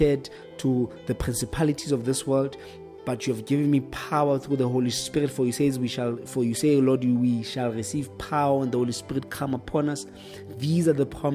to the principalities of this world but you have given me power through the Holy Spirit. For you says we shall, for you say, Lord, we shall receive power and the Holy Spirit come upon us. These are the promises